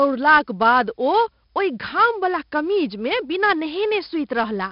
दौड़लाक बाद ओ ओहि घामवला कमीजमे बिना नहयने सूति रहलाह।